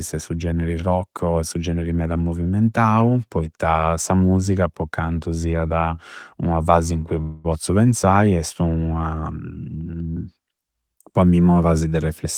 se su generi rock o su generi meda movimentau, poitta sa musica po cantu siada una fasi in cui pozzu penzai esti ua po ammima una fasi de